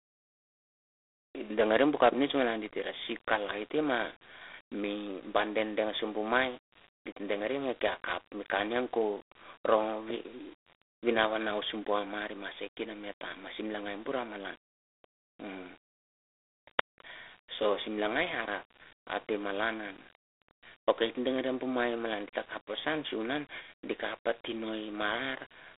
sorh kalaiteh.